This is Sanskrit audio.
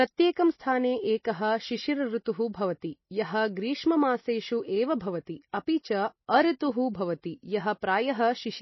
प्रत्येकं स्थाने एकः शिशिरऋतुः भवति, यः ग्रीष्ममासेषु एव भवति, अपि च अऋतुः भवति, यः प्रायः